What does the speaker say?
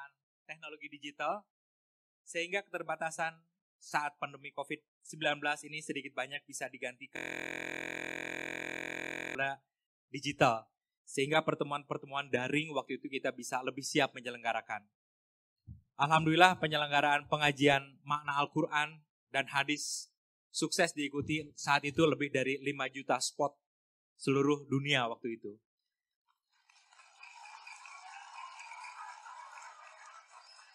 teknologi digital sehingga keterbatasan saat pandemi COVID-19 ini sedikit banyak bisa digantikan metode digital. Sehingga pertemuan-pertemuan daring waktu itu kita bisa lebih siap menyelenggarakan. Alhamdulillah penyelenggaraan pengajian makna Al-Quran dan hadis sukses diikuti saat itu lebih dari 5 juta spot seluruh dunia waktu itu.